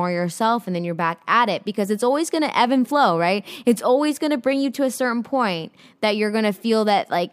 yourself and then you're back at it because it's always going to ebb and flow right it's always going to bring you to a certain point that you're going to feel that like